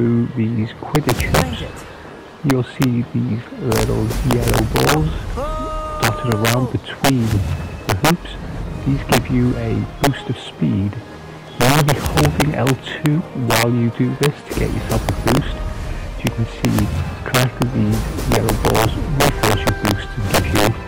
through these Quidditch hoops. You'll see these little yellow balls dotted around between the hoops. These give you a boost of speed. You want to be holding L2 while you do this to get yourself a boost. As you can see, collecting these yellow balls refills your boost and gives you